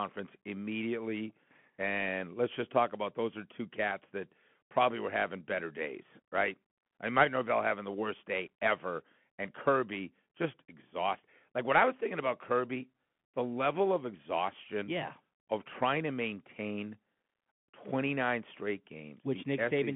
conference immediately, and let's just talk about those are two cats that probably were having better days, right? I Mike Norvell having the worst day ever, and Kirby just exhaust. Like what I was thinking about Kirby, the level of exhaustion yeah. of trying to maintain 29 straight games. Which Nick SEC. Saban